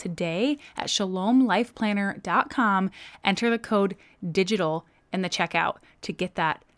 today at shalomlifeplanner.com. Enter the code DIGITAL in the checkout to get that